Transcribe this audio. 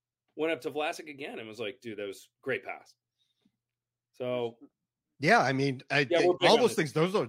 went up to Vlasic again and was like, dude, that was great pass. So yeah, I mean, I, yeah, all those things. Those are